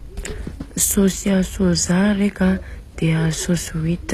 Saosy sôza reka an de saosy huitre.